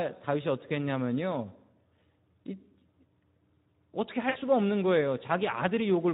다윗이 어떻게 했냐면요. 이, 어떻게 할 수가 없는 거예요. 자기 아들이 욕을